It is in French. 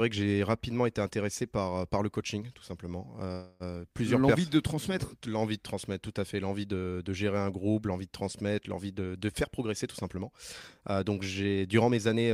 vrai que j'ai rapidement été intéressé par, euh, par le coaching tout simplement. Euh, plusieurs l'envie de transmettre, l'envie de transmettre tout à fait, l'envie de, de, gérer un groupe, l'envie de transmettre, l'envie de, de, faire progresser tout simplement. Euh, donc j'ai durant mes années